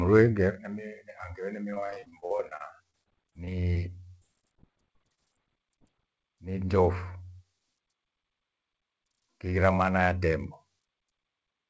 mruege ambaye ambae nimewahi mbona ni- ni njofu kighira maana tembo.